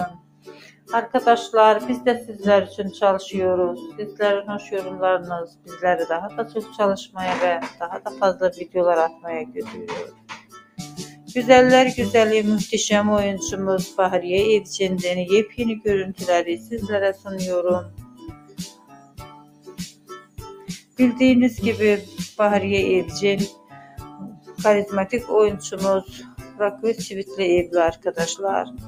Arkadaşlar biz de sizler için çalışıyoruz. Sizlerin hoş yorumlarınız bizleri daha da çok çalışmaya ve daha da fazla videolar atmaya götürüyor. Güzeller güzeli muhteşem oyuncumuz Fahriye Evcen'den yepyeni görüntüleri sizlere sunuyorum. Bildiyiniz gibi Bahriye Evcil karizmatik oyuncumuz Raköz Çivitli evli arkadaşlar.